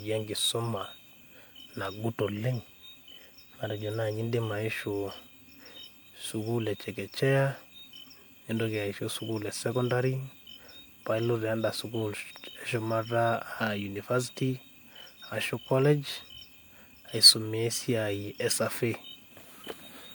enkisuma nagut oleng matejo naaji indima aishu sukuul e chekechea nintoki aishu sukuul e sekondari pailo taa enda sukuul eshumata aa university ashu college aisumea esiai e survey